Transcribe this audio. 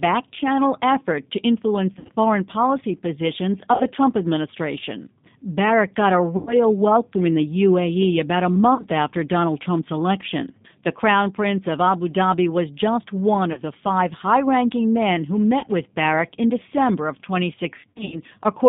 back-channel effort to influence the foreign policy positions of Trump administration. Barrack got a royal welcome in the UAE about a month after Donald Trump's election. The Crown Prince of Abu Dhabi was just one the five high ranking men who met with Barrack in December of 2016, according